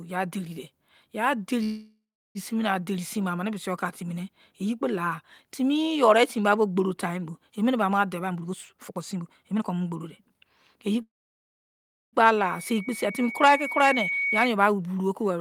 ya deride ya deritime ne aderisinbo amini misi-yokatimine yi gbo lau timi yoro timi bai gboru time laubo emini ba adein ba mu bara fikpo seinbo emi kon akunu gboru dei yei kpo alaiv timi kurai tu kurai bura bo ki weri